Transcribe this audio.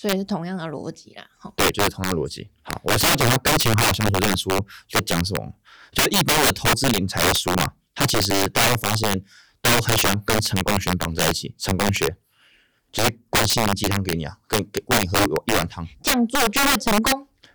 所以是同样的逻辑啦。对，就是同样逻辑。好，我稍微讲一下《跟钱好好相处》这本书在讲什么，就是一般的投资理财的书嘛。他其实大家会发现都很喜欢跟成功学绑在一起，成功学就是灌心灵鸡汤给你啊，跟给喂你喝一碗一碗汤，这样做就会成功，